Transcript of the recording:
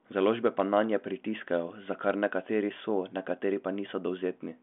Založbe pa nanje pritiskajo, za kar nekateri so, nekateri pa niso dovzetni.